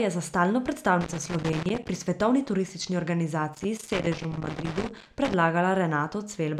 je za stalno predstavnico Slovenije pri Svetovni turistični organizaciji s sedežem v Madridu predlagala Renato Cvelbar